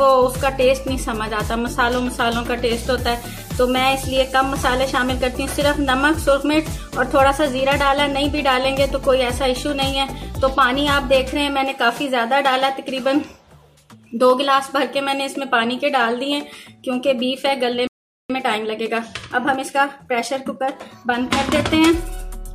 वो उसका टेस्ट नहीं समझ आता मसालों मसालों का टेस्ट होता है तो मैं इसलिए कम मसाले शामिल करती हूँ सिर्फ नमक सुरख मिर्च और थोड़ा सा ज़ीरा डाला नहीं भी डालेंगे तो कोई ऐसा इशू नहीं है तो पानी आप देख रहे हैं मैंने काफ़ी ज़्यादा डाला तकरीबन दो गिलास भर के मैंने इसमें पानी के डाल दिए क्योंकि बीफ है गले में टाइम लगेगा अब हम इसका प्रेशर कुकर बंद कर देते हैं